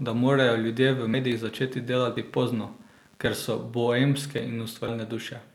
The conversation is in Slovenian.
da morajo ljudje v medijih začeti delati pozno, ker so boemske in ustvarjalne duše.